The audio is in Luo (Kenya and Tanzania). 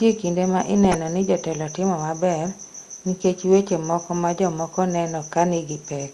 kinde ma inenoni jotelo timo maber nikech weche moko majomoko neno kanigi pek.